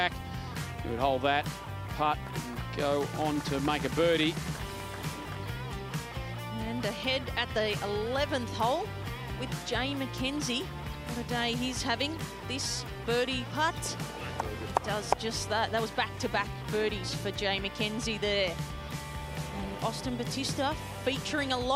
back. He would hold that, putt, and go on to make a birdie. And ahead at the 11th hole with Jay McKenzie. What a day he's having. This birdie putt does just that. That was back-to-back -back birdies for Jay McKenzie there. And Austin Bautista featuring a lot